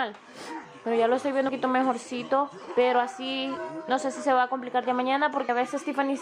mal. Pero ya lo estoy viendo poquito mejorcito. Pero así, no sé si se va a complicar ya mañana. Porque a veces Stephanie